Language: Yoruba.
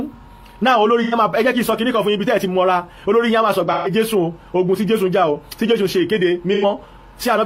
náà olórí yẹn máa ẹ jẹ́ kí n sọ kinní kan fún yín ibi tẹ́ ẹ ti mọ́ra olórí yẹn máa sọ̀gbà jésù ogun tí jésù jà o tí jésù ṣe ìkéde mímọ́ tí ànábì